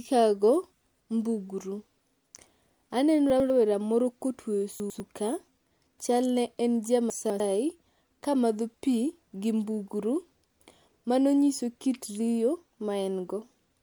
gikago mbugru. Aneno rawera moro kotweyo suka chalne en jamaasai kamadho pi gi mbugru, mano nyiso kit riyo maengo.